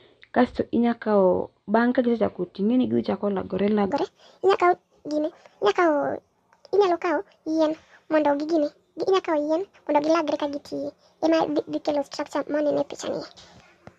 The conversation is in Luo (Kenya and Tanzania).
bang' ka gisechako ti ingeni gibiro chako lagore lagore, inyalo kawo yien mondo gilagre ka gi ti, ema dhi kelo structure ma waneno e pichani